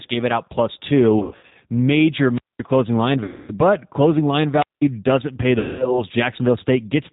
gave it out plus two. Major, closing line but closing line value doesn't pay the Jacksonville State gets